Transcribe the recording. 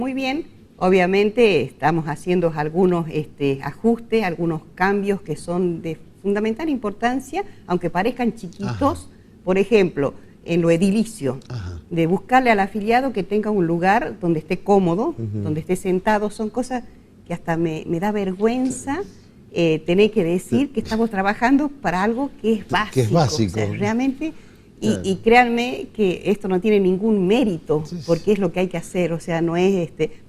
muy bien. Obviamente estamos haciendo algunos este, ajustes, algunos cambios que son de fundamental importancia, aunque parezcan chiquitos. Por ejemplo, en lo edilicio, de buscarle al afiliado que tenga un lugar donde esté cómodo, donde esté sentado, son cosas que hasta me, da vergüenza eh, que decir que estamos trabajando para algo que es básico. Que es básico. realmente, y, créanme que esto no tiene ningún mérito, porque es lo que hay que hacer, o sea, no es este.